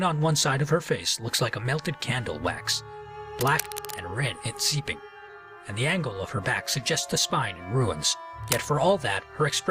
on one side of her face looks like a melted candle wax, black and red and seeping, and the angle of her back suggests a spine in ruins. Yet for all that, her